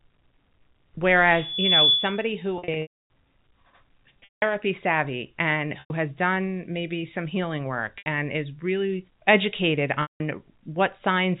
Whereas, you know, somebody who is therapy savvy and who has done maybe some healing work and is really educated on what signs